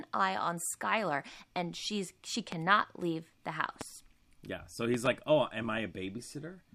eye on Skylar, and she's she cannot leave the house. Yeah. So he's like, "Oh, am I a babysitter?"